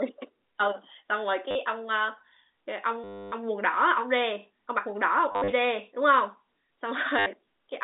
rồi ừ, xong rồi cái ông ờ, cái ông ông quần đỏ ông ra ông mặc quần đỏ ông đi ra đúng không xong rồi cái